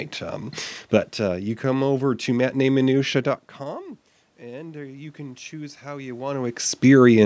night. Um, but uh, you come over to matineeminutia.com and uh, you can choose how you want to experience